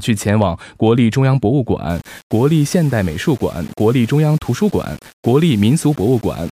去前往国立中央博物馆、国立现代美术馆、国立中央图书馆、国立民俗博物馆、